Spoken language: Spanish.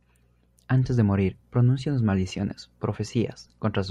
Antes de morir pronuncia unas maldiciones "profecías" contra sus